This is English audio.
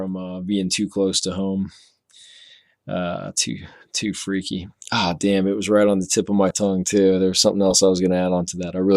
from uh, being too close to home. Uh, too too freaky. Ah, oh, damn! It was right on the tip of my tongue too. There was something else I was going to add on to that. I really